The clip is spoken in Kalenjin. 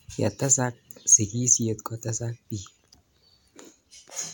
Ye tesak sigisyet kotesak piik